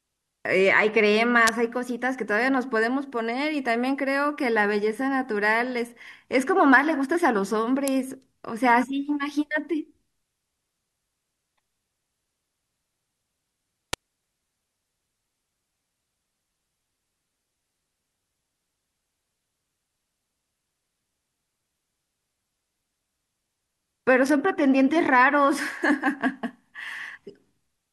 eh, hay cremas, hay cositas que todavía nos podemos poner y también creo que la belleza natural es, es como más le gustas a los hombres, o sea, sí, imagínate, pero son pretendientes raros.